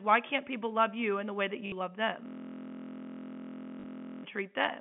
why can't people love you in the way that you love them? treat them?